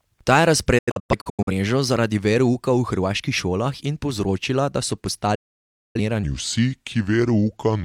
Ta je razpredla pajkovo mrežo zaradi verouka v hrvaških šolah in povzročila, da so postali diskriminirani vsi, ki verouka